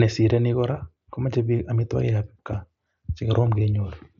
Nesirei ni Kora komochei bik amitwogikab kipkaa chekorom kenyor